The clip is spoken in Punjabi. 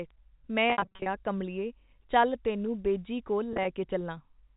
ਮੈਂ ਆਖਿਆ ਕਮਲੀਏ ਚੱਲ ਤੈਨੂੰ ਬੇਜੀ ਕੋਲ ਲੈ ਕੇ ਚੱਲਾਂ.